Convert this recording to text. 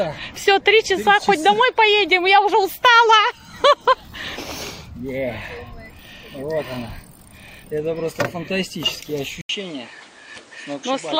все, три часа, хоть домой поедем, я уже устала. Yeah. Вот она. Это просто фантастические ощущения. Ну,